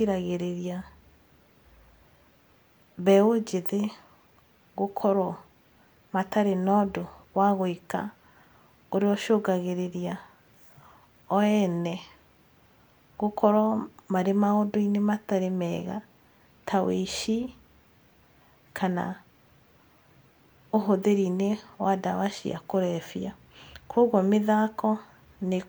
kũgiragĩrĩria mbeũ njĩthĩ gũkorwo matarĩ na ũndũ wa gwĩka ũrĩa ũcũngagĩrĩria o ene gũkorwo marĩ maũndũ-inĩ matarĩ mega ta ũici kana ũhũthĩri-inĩ wa ndawa cia kũrebia. Kwoguo mĩthako nĩ